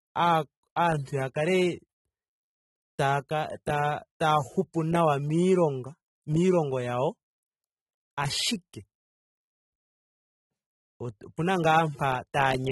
aantu ya kale ta- taa hupu nawa miilonga miilongo yawo. ashike opena naga mpa taya